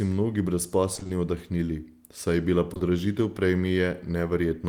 mnogi brezposelni oddahnili, saj je bila podražitev premije neverjetno